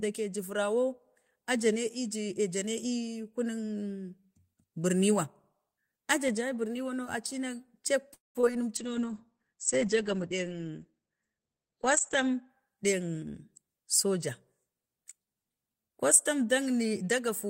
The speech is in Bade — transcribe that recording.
ke juvuraw a ja ne tt ja he ii kuneng ii Birniwa a ja jay Birniwa no tinak check poina nin cunono see ja gamu dang custom, deng soja, custom dangni dagatu